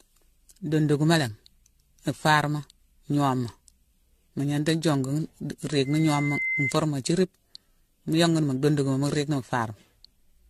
donduguma laghi, di farma, gnooma. Mu gnanta jongughi di riini gnooma, nfurmo jirib, mu yonguni mhu donduguma, mu riini mu farma;